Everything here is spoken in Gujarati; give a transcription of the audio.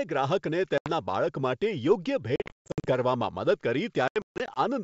મેં ગ્રાહકને તેમના બાળક માટે યોગ્ય ભેટ પસંદ કરવામાં મદદ કરી ત્યારે મને આનંદ